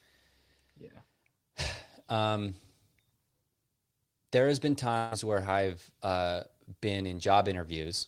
Yeah. Um, there has been times where I've uh, been in job interviews